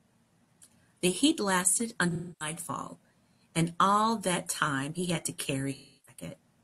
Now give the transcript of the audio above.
The heat lasted until nightfall, and all that time he had to carry jacket.